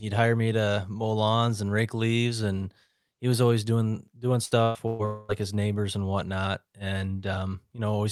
he'd hire me to mow lawns and rake leaves, and he was always doing doing stuff for like his neighbors and whatnot, and um, you know always